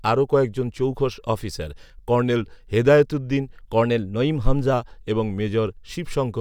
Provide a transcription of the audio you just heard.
আরো কয়েকজন চৌখস officer, colonel Hedayetuddin, colonel Naeem Hamza এবং মেজর শিবশংকর